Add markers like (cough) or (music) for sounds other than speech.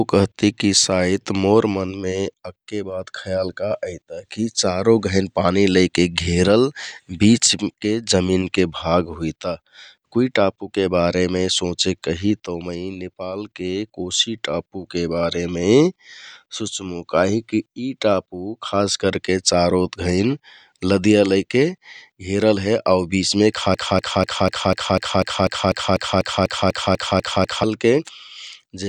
कहति की साइत मोर मनमे अक्के बात खयाल का अइताकी चारों घइन पानी लैके घेरल बिच (hesitation) के जमिन के भाग हुइता । कुइ टापु के बारेमे सोंचे कहि तौ मैं नेपालके कोशी टापु के बारेमे सुँच्मु काहिक की इ टापु उ खास करके चारो घइन लदिया लैके घेरल हे आउ बिचमे खाली जंगलके (noise)